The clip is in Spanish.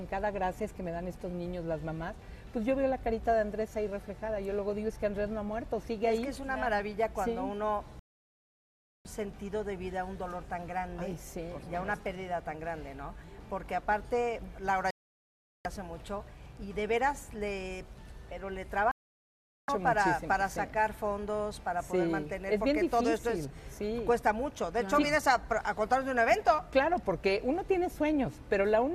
en cada gracias que me dan estos niños, las mamás, pues yo veo la carita de Andrés ahí reflejada. Yo luego digo, es que Andrés no ha muerto, sigue ahí. Es es una maravilla cuando uno sentido de vida a un dolor tan grande y a una pérdida tan grande, ¿no? Porque aparte, Laura hace mucho y de veras le pero le trabaja para, para sacar fondos, para poder mantener, porque todo esto cuesta mucho. De hecho, vienes a, a contarnos de un evento. Claro, porque uno tiene sueños, pero la